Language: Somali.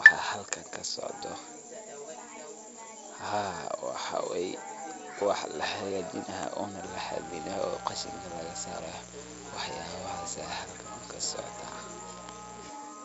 waxa halkan kasocdo, haa waxa weye wax lahagajinayo ona lahadinayo oo qashinka lagasarayo, wax yabahas aya xalkan kasocda.